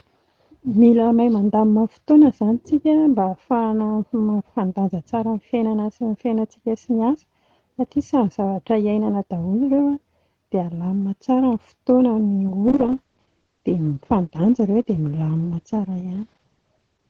Mila mahay mandamina fotoana izany isika mba hafahana mampifandanja tsara ny fiainatsika sy ny asa satria samy zavatra iainana daholo ireo a dia alamina tsara ny fotoana, ny ora, dia mifandanja ireo dia milamina tsara ihany